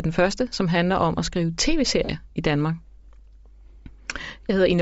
den første, som handler om at skrive tv-serier i Danmark. Jeg hedder Ine